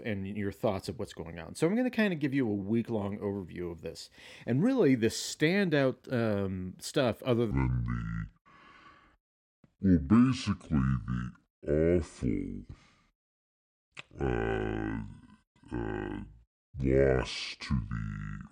and your thoughts of what's going on so i'm going to kind of give you a week long overview of this and really the standout um, stuff other than the well, basically the awful uh, uh, loss to the